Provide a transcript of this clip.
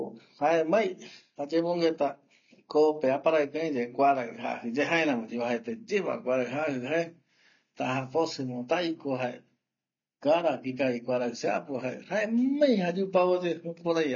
jaemai ayemongueta kope aparaiki ai yae kuarai jaji yae jaeramo yepe oajaete kuarai jaji jae tajaposimo taiko jae, ngarako ikavi kuarai seapo jae jaemai ayupavoye jukurai